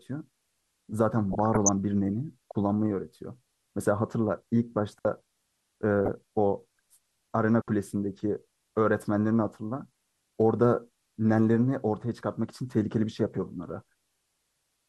öğretiyor? zaten var olan bir neni kullanmayı öğretiyor. Mesela hatırla ilk başta e, o Arena Kulesi'ndeki öğretmenlerini hatırla. Orada nenlerini ortaya çıkartmak için tehlikeli bir şey yapıyor bunlara.